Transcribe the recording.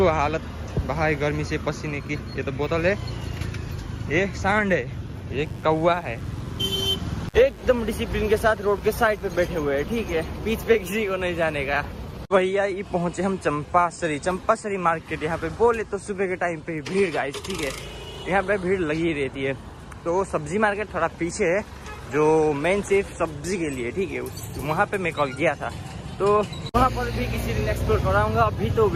हालत भाई गर्मी से पसीने की ये तो बोतल है ये सांड है ये कौआ है एकदम डिसिप्लिन के साथ रोड के साइड पे बैठे हुए हैं ठीक है बीच पे किसी को नहीं जाने का भैया ये पहुंचे हम चंपासरी चंपासरी मार्केट यहाँ पे बोले तो सुबह के टाइम पे भीड़ गाइस ठीक है यहाँ पे भीड़ लगी रहती है तो सब्जी मार्केट थोड़ा पीछे है जो मेन सिर्फ सब्जी के लिए ठीक है वहाँ पे मैं कॉल किया था तो वहाँ पर भी किसी दिन एक्सप्लोर कराऊंगा अभी तो वे